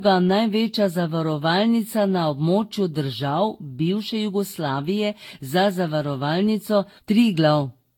največja zavarovalnica na območju držav bivše Jugoslavije, za Zavarovalnico Triglav.